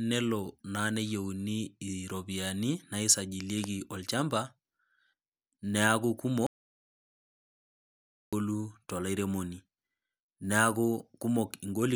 nelo naa neyienu iropiyiani naisijilie olchamba neaku kumok negolu tolairemoni ,neeku kumok